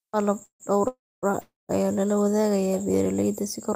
Qalab dhowr ah ayaa lala wadaagayaa beeralayda si kor